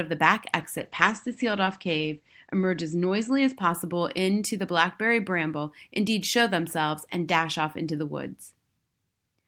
of the back exit past the sealed off cave, emerge as noisily as possible into the blackberry bramble, indeed show themselves, and dash off into the woods.